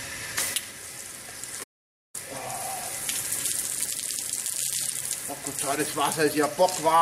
Ach Gott, das Wasser ist ja bockwarm.